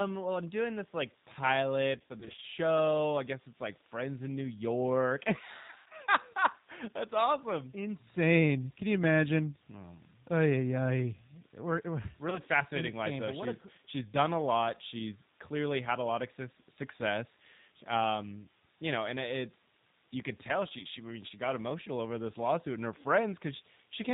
well, I'm doing this like pilot for the show. I guess it's like Friends in New York. That's awesome. Insane. Can you imagine? Oh, yeah, yeah. We're, we're really fascinating insane, life, though. She's, a... she's done a lot. She's clearly had a lot of success. Um, you know, and it's you could tell she she I mean, she got emotional over this lawsuit and her friends because she, she can't